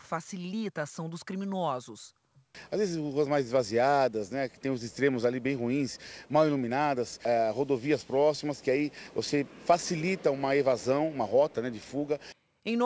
facilita a ação dos criminosos. Às vezes ruas mais esvaziadas, né, que tem os extremos ali bem ruins, mal iluminadas, eh, rodovias próximas, que aí você facilita uma evasão, uma rota né, de fuga. Em